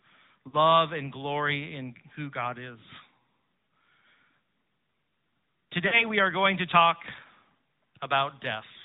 love and glory in who God is. Today, we are going to talk about death.